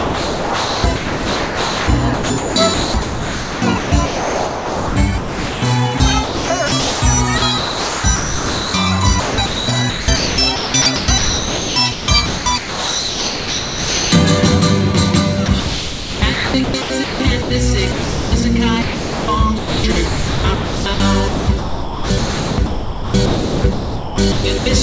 The band begins at ten to six as Mr. Mizukaya performs his tricks without a sound. And